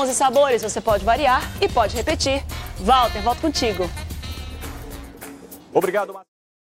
11 sabores, você pode variar e pode repetir. Vai Walter, volto contigo. Obrigado, Márcia Lesmar. É o